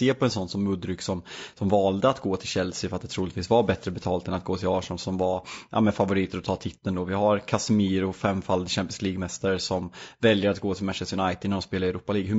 ser på en sån som Mudryk som, som valde att gå till Chelsea för att det troligtvis var bättre betalt än att gå till Arsenal som var ja, men favoriter att ta titeln då. Vi har Casemiro, femfaldig Champions League-mästare som väljer att gå till Manchester United när de spelar i Europa League. Hur